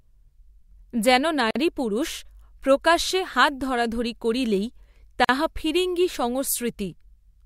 যেন নারীপুরুষ প্রকাশ্যে হাতধরাধরি করিলেই তাহা ফিরিঙ্গি সংসসৃতি